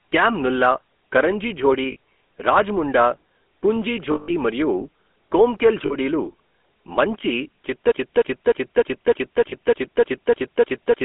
cam Nulla, Karanji Jhodi, Rajamunda, Punji మరియు కొమ్కెల్ ఝోడీలు మంచి చిత్తడి పంది